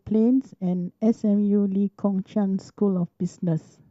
Plains and S M U Lee Kong Chian School of Business